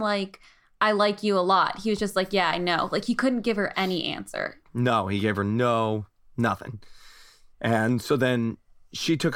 like I like you a lot. He was just like, "Yeah, I know." Like he couldn't give her any answer. No, he gave her no nothing. And so then she took